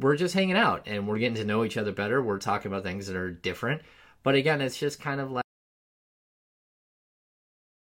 we're just hanging out and we're getting to know each other better we're talking about things that are different but again it's just kind of like who